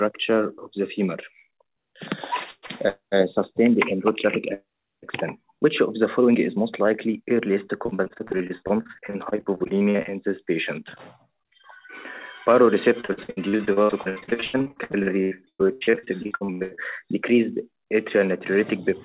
fracture of the femur uh, sustained in road traffic accident. Which of the following is most likely earliest compensatory response in hypovolemia in this patient? Baroreceptors induce the vasoconstriction, capillary fluid shift, decreased atrial natriuretic